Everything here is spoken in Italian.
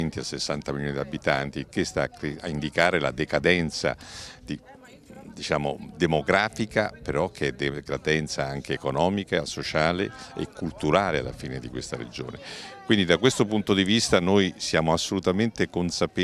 20 a 60 milioni di abitanti, il che sta a indicare la decadenza di diciamo, demografica, però che è decadenza anche economica, sociale e culturale alla fine di questa regione. Quindi da questo punto di vista noi siamo assolutamente consapevoli